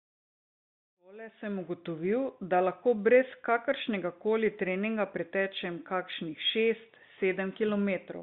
koncu osnovne šole sem ugotovil, da lahko brez kakršnega koli treninga pretečem kakšnih šest, sedem kilometrov.